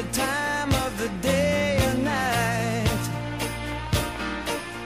time of the day or night.